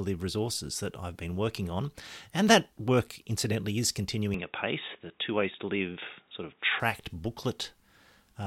Live resources that I've been working on. And that work, incidentally, is continuing apace. The Two Ways to Live sort of tracked booklet uh,